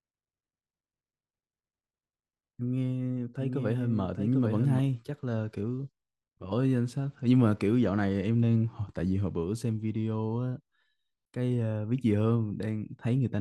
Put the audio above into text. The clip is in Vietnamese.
nghe thấy có vẻ hơi mệt nhưng mà vẫn hay chắc là kiểu bỏ vô danh sách nhưng mà kiểu dạo này em đang tại vì hồi bữa xem video á cái ờ, biết gì hơn đang thấy người ta